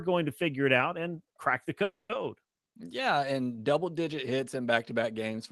going to figure it out and crack the code. Yeah, and double digit hits in back to back games for